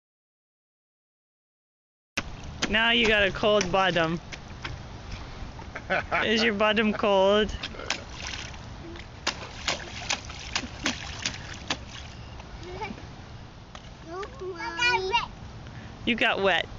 Now you got a cold bottom. Is your bottom cold? You got wet.